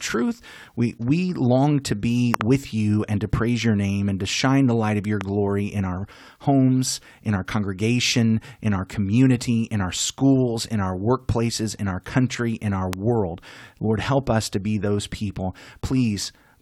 truth. We we long to be with you and to praise your name and to shine the light of your glory in our homes, in our congregation, in our community, in our schools, in our workplaces, in our country, in our world. Lord, help us to be those people. Please